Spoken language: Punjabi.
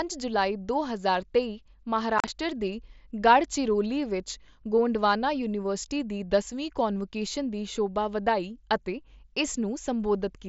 ਪੰਜ ਜੁਲਾਈ, ਦੋ ਹਜ਼ਾਰ ਤੇਈ ਮਹਾਰਾਸ਼ਟਰ ਦੇ ਗੜ੍ਹਚਿਰੌਲੀ ਵਿੱਚ ਗੋਂਡਵਾਨਾ ਯੂਨੀਵਰਸਿਟੀ ਦੀ ਦਸਵੀਂ ਕਨਵੋਕੇਸ਼ਨ ਦੀ ਸ਼ੋਭਾ ਵਧਾਈ ਅਤੇ ਇਸ ਨੂੰ ਸੰਬੋਧਨ